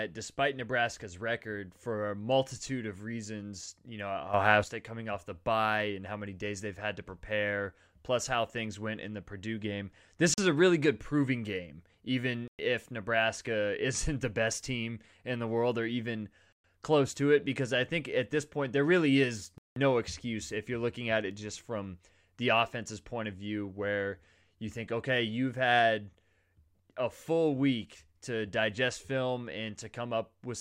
that despite Nebraska's record for a multitude of reasons, you know Ohio State coming off the bye and how many days they've had to prepare, plus how things went in the Purdue game. This is a really good proving game, even if Nebraska isn't the best team in the world or even close to it, because I think at this point there really is no excuse if you're looking at it just from the offense's point of view, where you think, okay, you've had a full week to digest film and to come up with